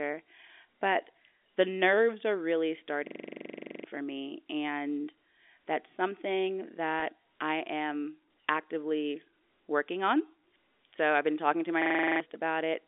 but the nerves are really starting for me, and that's something that I am actively working on so I've been talking to my therapist about it